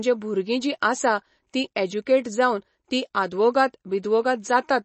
म्हणजे भुरगीं जी आसा तीं एजुकेट जावन ती आद्वोगाद बिद्वोगाद जातात